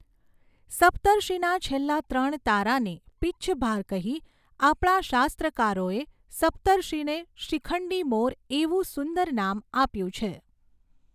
સપ્તર્ષિના છેલ્લા ત્રણ તારાને પિચ્છભાર કહી આપણા શાસ્ત્રકારોએ સપ્તર્ષિને શિખંડી મોર એવું સુંદર નામ આપ્યું છે.